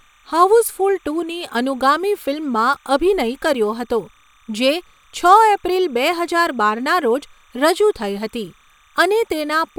'Housefull ટુ'ની અનુગામી ફિલ્મમાં અભિનય કર્યો હતો, જે છ એપ્રિલ બે હજાર બારના રોજ રજૂ થઈ હતી અને તેના